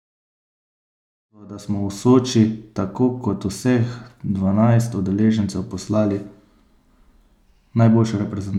tekem, je pa dejstvo, da smo v Soči tako kot vseh dvanajst udeležencev poslali najboljšo